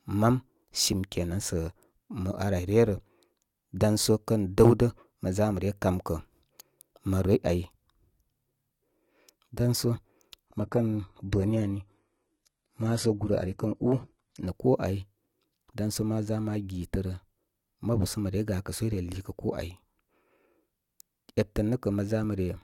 mam sim kenan nə̄ sə̀ ar áy ryə rə. Dan so kən dəwdə, mə ʒa mə re kam kə̀ maroroi a̍y. Dam so mə ƙn bə’ ni anì ma sə gùr ari kən ú, nə̀ ko áy dan so ma ʒa ma gɨtərə ma bu so mə rey ga tə so í re lììkə koo áy. E’tə nə’ kə, mə ʒa mə re,